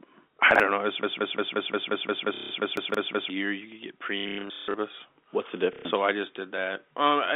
I don't know, it's year. You could get premium service. What's the difference? So I just did that. Um, I